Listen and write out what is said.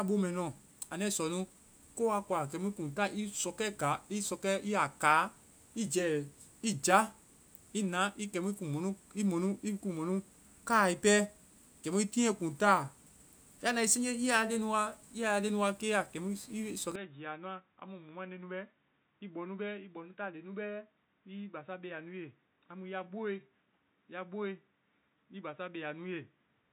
bo mɛ nuɔ. Anda i sɔ nu ko wa koa. Kɛmu i kuŋ taa i sɔkɛɛ ka, i sɔkɛɛ, i ya ka, i jɛ i jaa. I na kɛmu i mɔnu-i mɔnu, i kuŋ mɔnu ka i pɛ. Kɛmu i tiŋɛ kuŋ taa. Ya nae siŋje i ya leŋnu wa, i ya leŋɛ nu wa biia kɛmu i sɔkɛ jia nua. Amu hiŋi mua leŋnu nu bɛ, i bɔnu bɛ, i bɔnu ta leŋnu bɛ. I basaa be a nu ye. Amu ya booe. Ya booe! I basaa be a nu ye.